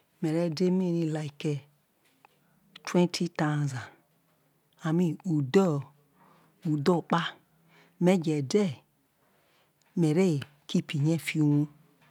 mere de experi like e̱ #20. 000 amin udho kpa ma je̱ de mere keep ye fió uwo